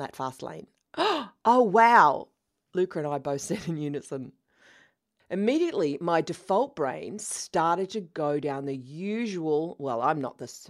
that fast lane. oh, wow! Luca and I both said in unison. Immediately, my default brain started to go down the usual, well, I'm not the